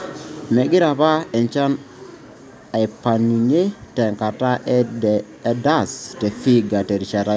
Megira APA enchan aipangunye tenkata e DAS te Vihiga terishata